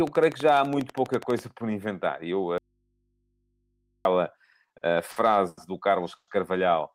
eu creio que já há muito pouca coisa por inventar. Eu uh, aquela uh, frase do Carlos Carvalhal.